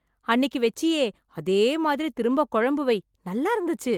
அன்னைக்கு வச்சியே அதே மாதிரி திரும்ப குழம்பு வை நல்லா இருந்துச்சு.